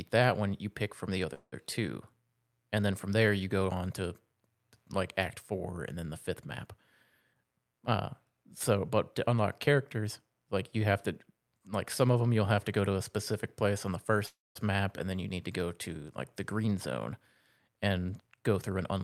that one, you pick from the other two, and then from there you go on to like Act Four, and then the fifth map. Uh, so, but to unlock characters, like you have to, like some of them you'll have to go to a specific place on the first map, and then you need to go to like the green zone, and go through and